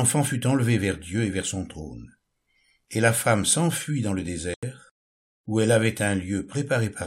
enfant fut enlevé vers Dieu et vers son trône. Et la femme s'enfuit dans le désert, où elle avait un lieu préparé par